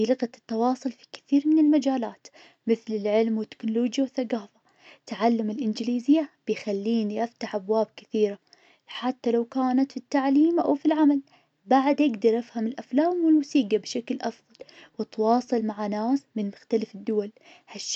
لغة التواصل في كثير من المجالات, مثل العلم والتكنولوجيا والثقافة, تعلم الإنجليزية بيخليني افتح أبواب كثيرة, حتى لو كانت في التعليم أو في العمل, بعد اقدر افهم الأفلام والموسيقى بشكل أفضل, واتواصل مع ناس من مختلف الدول؟, هالشي